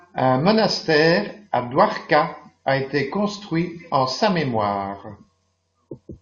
Un monastère à Dwarka a été construit en sa mémoire.